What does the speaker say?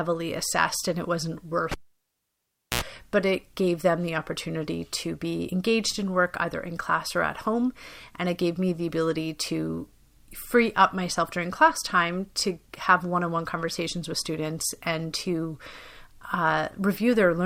heavily assessed and it wasn't worth but it gave them the opportunity to be engaged in work either in class or at home. And it gave me the ability to free up myself during class time to have one on one conversations with students and to uh, review their